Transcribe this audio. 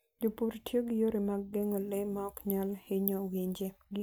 Jopur tiyo gi yore mag geng'o le maok nyal hinyowinje gi.